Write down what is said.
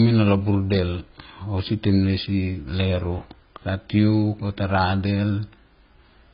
min alo burdel ausi temle si lero ta tiou kata radel